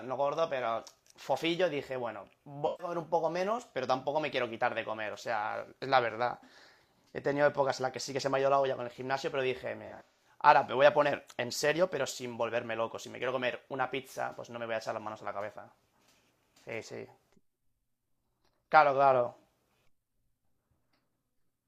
no gordo, pero fofillo, dije, bueno, voy un poco menos, pero tampoco me quiero quitar de comer, o sea, es la verdad. He tenido épocas en las que sí que se me ha ido la olla con el gimnasio, pero dije, mira, ahora me voy a poner en serio, pero sin volverme loco. Si me quiero comer una pizza, pues no me voy a echar las manos a la cabeza. Sí, sí. Claro, claro.